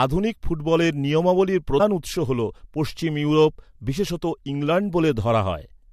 আধুনিক ফুটবলের নিয়মাবলীর প্রধান উৎস হল পশ্চিম ইউরোপ, বিশেষত ইংল্যাণ্ড বলে ধরা হয়।